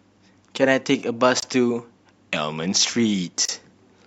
can I take a bus to Almond Street